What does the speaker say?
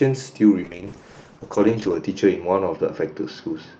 still remain according to a teacher in one of the affected schools